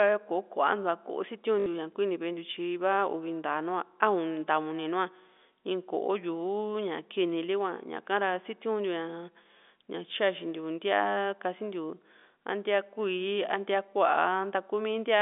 ra kò´o kuantua ko´o sitiuntiu ña kuu ini ve´e ntiu tyi iva uvi ntá nú´a a ntá uni nú´a in ko´o yuu ña kinili hua ñaka ra sitiuntiu ña ña xaxintiu ntíaa kasintiu a ntía kuíí a ntíaa ku´a a ntakumii ntíaa